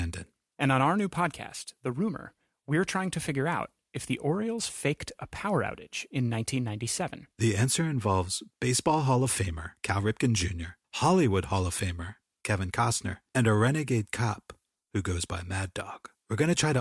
And on our new podcast, The Rumor, we're trying to figure out if the Orioles faked a power outage in 1997. The answer involves Baseball Hall of Famer Cal Ripken Jr., Hollywood Hall of Famer Kevin Costner, and a renegade cop who goes by Mad Dog. We're going to try